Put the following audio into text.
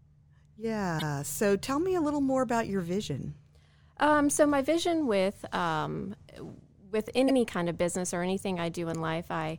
Yeah. So tell me a little more about your vision. Um, so my vision with um, with any kind of business or anything I do in life, I